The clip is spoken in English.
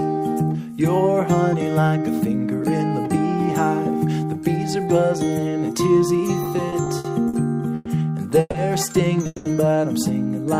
your honey like a finger in the beehive. The bees are buzzing in a tizzy fit, and they're stinging, but I'm singing like